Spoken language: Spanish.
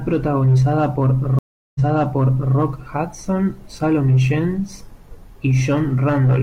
protagonizada por Rock Hudson, Salome Jens y John Randolph.